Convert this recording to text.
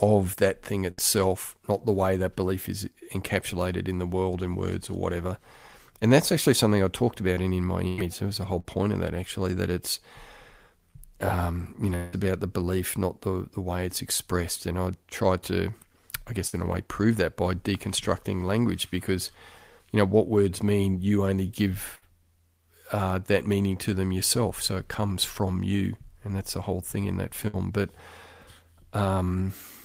of that thing itself, not the way that belief is encapsulated in the world in words or whatever. And that's actually something I talked about in, in my image. There was a whole point of that actually, that it's um, you know, about the belief, not the, the way it's expressed. And I tried to, I guess, in a way, prove that by deconstructing language because, you know, what words mean, you only give uh, that meaning to them yourself. So it comes from you. And that's the whole thing in that film. But, um,